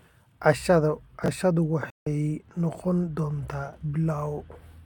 Cashadeydu waxay noqon doontaa pilau.